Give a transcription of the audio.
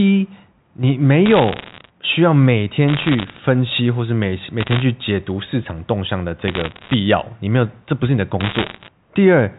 第一，你没有需要每天去分析，或是每每天去解读市场动向的这个必要，你没有，这不是你的工作。第二。